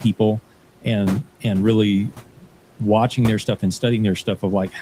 people and and really watching their stuff and studying their stuff of like